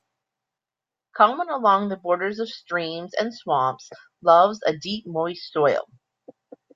Common along the borders of streams and swamps, loves a deep moist soil.